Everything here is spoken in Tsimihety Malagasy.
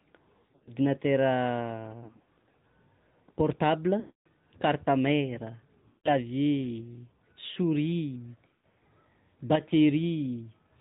ordinateur portable carte mère a, clavier e, souris i, battery i,